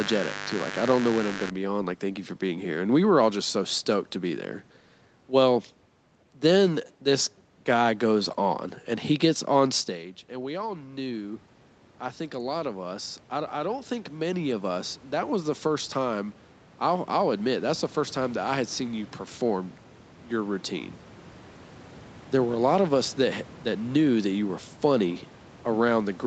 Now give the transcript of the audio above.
apologetic to like I don't know when I'm going to be on. Like thank you for being here. And we were all just so stoked to be there. Well, then this guy goes on and he gets on stage and we all knew I think a lot of us, I, I don't think many of us, that was the first time, I'll, I'll admit, that's the first time that I had seen you perform your routine. There were a lot of us that, that knew that you were funny around the